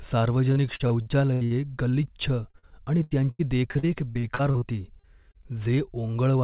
सार्वजनिक शौचालये गलिच्छ आणि त्यांची देखरेख बेकार होती, जे ओंगळ